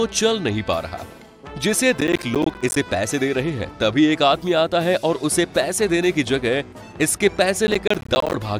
वो चल नहीं पा रहा जिसे देख लोग इसे पैसे दे रहे हैं तभी एक आदमी आता है और उसे पैसे देने की जगह इसके पैसे लेकर दौड़ भाग